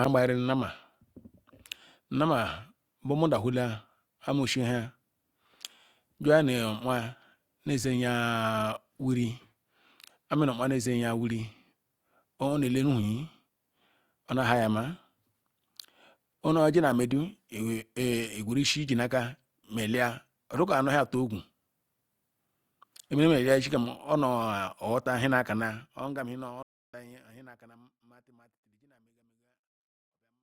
nheha ngbayarum nnama nama boh moda wehla amoh oshi nha jiwa nu omuah noh nya wuri arm e noh doy neh eya wuri oneh ele ruhui mah hire mah owere ijo medu igweru ishishi lji na-akah meh ili-ah odi kor anoh hia ntu-ogwu imeh moh li-ah oshishi kam owata nhe ina kani-ah ngam nhe inakani-a mat-mafi jill jina megah megah otu